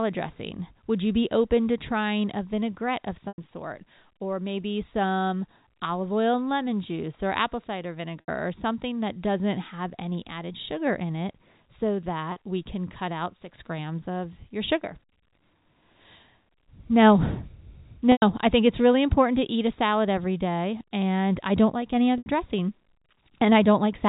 dressing? Would you be open to trying a vinaigrette of some sort, or maybe some olive oil and lemon juice, or apple cider vinegar, or something that doesn't have any added sugar in it, so that we can cut out six grams of your sugar? No, no, I think it's really important to eat a salad every day, and I don't like any other dressing. And I don't like